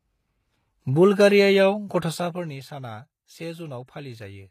बुल्गारियायाव गथसाफोरनि साना 1 जुनाव फालि जायो।